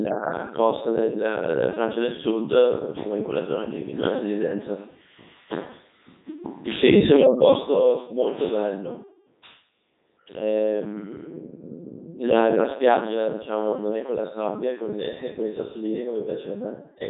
nella costa del- della Francia del Sud, insomma in quella zona lì, in una residenza. Sì, sembra un posto molto bello. Ehm, la la spiaggia, diciamo, non è con la sabbia, è con è con i sassolini come piace a me e